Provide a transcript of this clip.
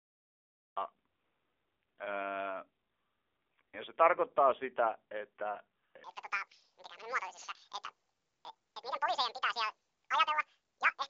Ja, öö, ja se tarkoittaa sitä, että, että tota, mitenköhän mä nyt muotoilisin sitä, että et, et niiden poliisejen pitää siellä ajatella – ja ehkä